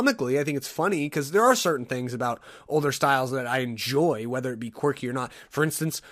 comically, I think it's funny because there are certain things about older styles that I enjoy, whether it be quirky or not. For instance,